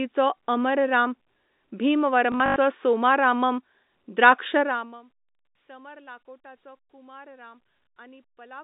अमरराम, भीमवरमाचो सोमारामम, द्राक्षरामम, समरलाकोटाचो कुमारराम आनी